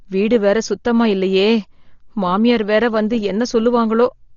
வீடு வேற சுத்தமா இல்லையே மாமியார் வேற என்ன வந்து என்ன சொல்லுவாங்களோ